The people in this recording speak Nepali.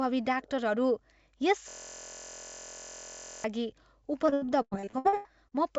अनुभवी डाक्टरहरू यस लागि उपलब्ध भएकोमा म